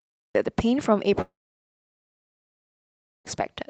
that the pain from April's expected